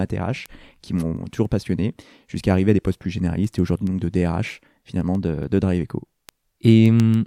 de maths RH, qui m'ont toujours passionné, jusqu'à arriver à des postes plus généralistes et aujourd'hui donc de DRH, finalement, de, de Drive Echo. Et hum,